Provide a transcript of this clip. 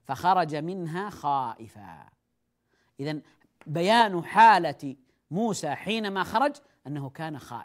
فخرج منها خائفا إذا بيان حالة موسى حينما خرج أنه كان